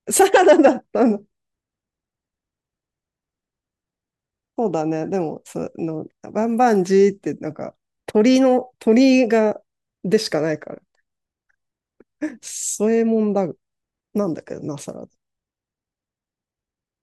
サラダだったのそうだね。でも、その、バンバンジーって、なんか、鳥の、鳥が、でしかないから。そういうもんだ、なんだけどな、サラダ。